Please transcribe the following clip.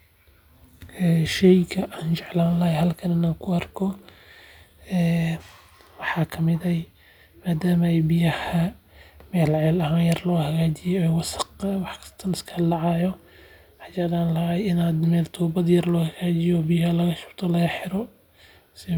Sheyga aan jeclaan lahaa inaan arko waxaa kamid ah madama biyaha meel ceel ahaan loo hagajiyo waxaan jeclaan lahaa in tuuba loo hagajiyo.